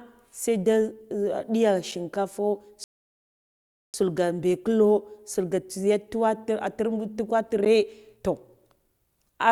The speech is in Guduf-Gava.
se da ɗiya shinkafa sulga be kulo sulga siya tumatir atargu tumatire toh